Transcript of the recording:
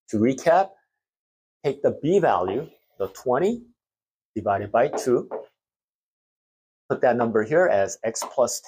To recap, take the b value, the 20, divided by 2, put that number here as x plus